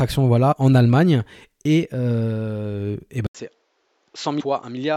d'attractions voilà, en Allemagne. Et, euh, bah, c'est 100 000 fois, un milliard